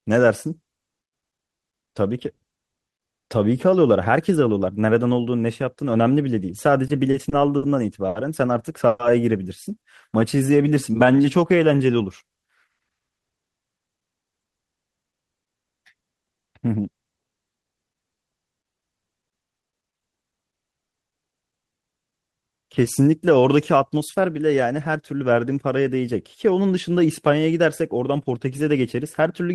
Ne dersin? Tabii ki tabii ki alıyorlar. Herkes alıyorlar. Nereden olduğunu, ne şey yaptığın önemli bile değil. Sadece biletini aldığından itibaren sen artık sahaya girebilirsin. Maçı izleyebilirsin. Bence çok eğlenceli olur. Hı hı. Kesinlikle oradaki atmosfer bile yani her türlü verdiğim paraya değecek. Ki onun dışında İspanya'ya gidersek oradan Portekiz'e de geçeriz. Her türlü